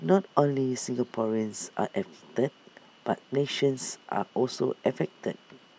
not only Singaporeans are affected but Malaysians are also affected